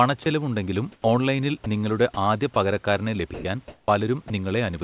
പണച്ചെലവുണ്ടെങ്കിലും ഓൺലൈനിൽ നിങ്ങളുടെ ആദ്യ പകരക്കാരനെ ലഭിക്കാൻ പലരും നിങ്ങളെ